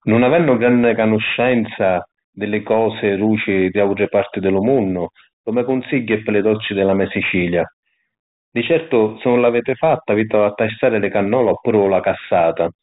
Nun avennu granni canuscenza di li cosi duci di autri parti di lu munnu, lu me’ cunsigghiu e pi li dolci di la me’ Sicilia. Di certu, si nun l’aviti fattu, aviti a tastari li cannola oppuru la cassata.